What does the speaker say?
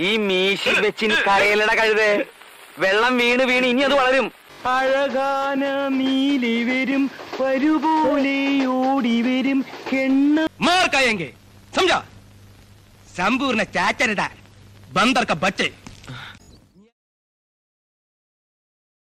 ഈ മീശ വെച്ച് കരയിലട കഴുത് വെള്ളം വീണ് വീണ് ഇനി അത് വളരും അഴകാന മീലി വരും വരുപോലെയോടി വരും കെണ്ണ മാർക്കായെങ്കിൽ സംജാ ബന്ദർക്ക ബട്ട് ഞാൻ പോയി കഴിഞ്ഞ താൻ ഇവിടെ